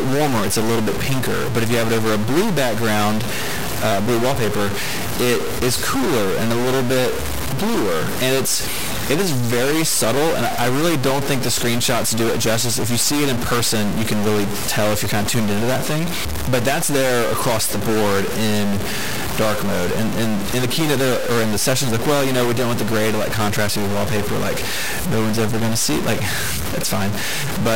warmer, it's a little bit pinker. But if you have it over a blue background, uh, blue wallpaper, it is cooler and a little bit bluer, and it's it is very subtle. And I really don't think the screenshots do it justice. If you see it in person, you can really tell if you're kind of tuned into that thing. But that's there across the board in dark mode. And and in the keynote there or in the sessions, like, well, you know, we don't want the gray to like contrast with the wallpaper. Like, no one's ever going to see. Like, it's fine. But